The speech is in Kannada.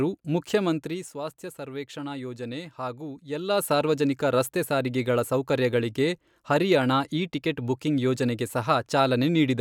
ಮುಖ್ಯಮಂತ್ರಿ ಸ್ವಾಸ್ಥ್ಯಸರ್ವೆಕ್ಷಣಾ ಯೋಜನೆ ಹಾಗು ಎಲ್ಲ ಸಾರ್ವಜನಿಕ ರಸ್ತೆ ಸಾರಿಗೆಗಳ ಸೌಕರ್ಯಗಳಿಗೆ ಹರಿಯಾಣ ಇ ಟಿಕೆಟ್ ಬುಕ್ಕಿಂಗ್ ಯೋಜನೆಗೆ ಸಹ ಚಾಲನೆ ನೀಡಿದರು.